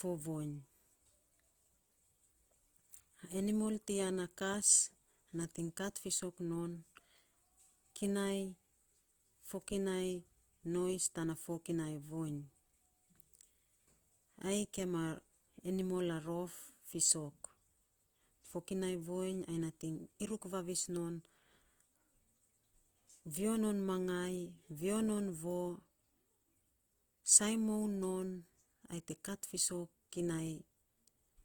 fo voiny a enimol to ya na kas nating kat fiisok kinai, fokinai nois tana fokinai voiny ai enimol a rof fiisok fokinai voiny, ai nating iruk vavis non vio non mangai vio no voo sainy moun non, ai te kat fiisok